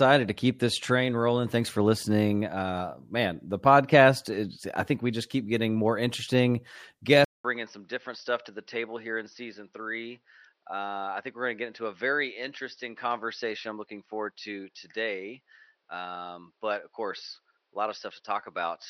excited to keep this train rolling. Thanks for listening. Uh, man, the podcast, is, I think we just keep getting more interesting guests, bringing some different stuff to the table here in season three. Uh, I think we're going to get into a very interesting conversation I'm looking forward to today. Um, but of course, a lot of stuff to talk about